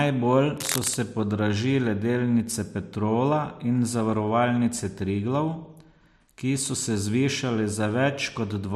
Najbolj so se podražile delnice Petrola in Zavarovalnice Triglav, ki so se zvišale za več kot